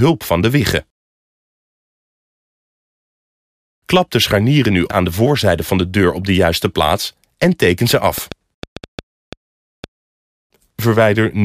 behulp van de wiggen. Klap de scharnieren nu aan de voorzijde van de deur op de juiste plaats en teken ze af. Verwijder nu